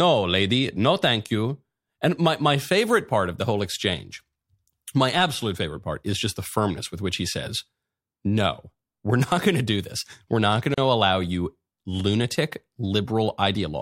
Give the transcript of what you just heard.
no, lady, no, thank you. And my, my favorite part of the whole exchange, my absolute favorite part, is just the firmness with which he says, no, we're not going to do this. We're not going to allow you lunatic liberal ideologues